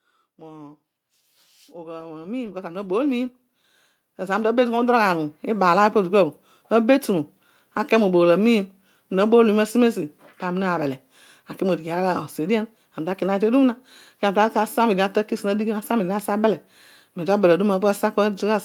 mo ogho amiim because tabetunu muduroghaano mibaala pobho abetunu ake mobool amiini ami abool asi mesi paami na abele naki mosa edian ami ta ki nami tegum na ezobho ami naaghi ta kitchen asa kua tutu